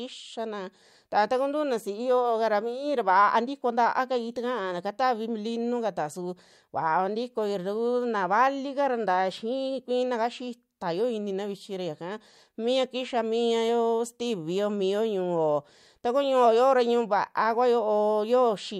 kixiana, ta takuuntu na si'iyo kara mii ra vaa ntiko nta;a kaui tukaa katavi molinu kaata su vaava ntikoi ra, takuu navikara nta xii kuininaka xita yio inina vichi ra yaka mia kixa miyao sintivio mio ñu'uo takuu ñio yo'ora ñiun vaa kua xio'o yo'o xií,